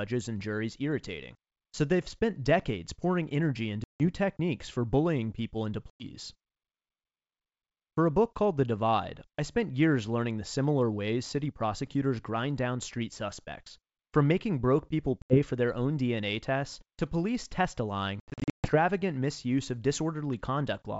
judges and juries irritating, so they've spent decades pouring energy into new techniques for bullying people into pleas. For a book called The Divide, I spent years learning the similar ways city prosecutors grind down street suspects, from making broke people pay for their own DNA tests, to police testilying, to the extravagant misuse of disorderly conduct